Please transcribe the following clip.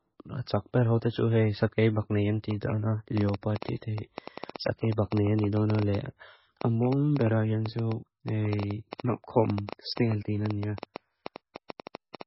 tsaqper hotetu hei sa kei bakneem tidaana liopat titei, sa kei bakneem nidona lea. Amuong be ra yon tsu napkom sneel tina nia.